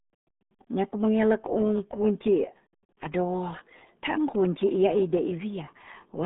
nyaku mengelek um kunci. ado tan kunci iya ide i wia